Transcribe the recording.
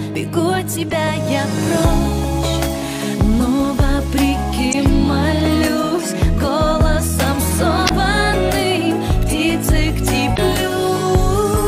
Бегу от тебя я прочь.